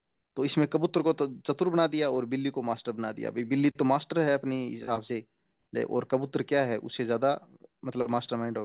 तो इसमें कबूतर को तो चतुर बना दिया और बिल्ली को मास्टर बना दिया अभी बिल्ली तो मास्टर है अपने हिसाब से ले और कबूतर क्या है उससे ज्यादा मतलब मास्टरमाइंड हो